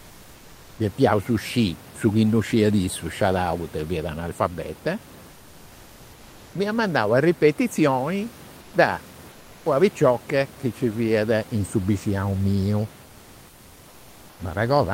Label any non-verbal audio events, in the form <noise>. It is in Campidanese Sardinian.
depiaus sciri su chi non scidiat issu, sciadau, poita fiat analfabeta, m'iat mandau a ripetizioni da una picioca chi nci fiat in su <unintelligible> miu. M'arregodu